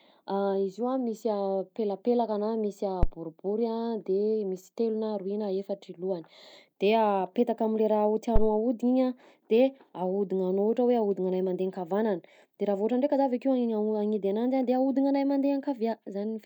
izy io a misy pelapelaka na misy boribory a de misy telo na roy na efatry lohany; de apetaka am'le raha ho tianao ahodigna igny a de ahodignanao ohatra hoe ahodignanahy mandeha nkavanana de raha vao ohatra ndraika za avy akeo agnina ho- hagnidy ananjy a de ahodignanahy mandeha ankavià, zany ny